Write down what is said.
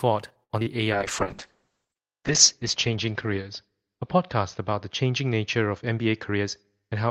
fought on the AI front. This is Changing Careers, a podcast about the changing nature of MBA careers and how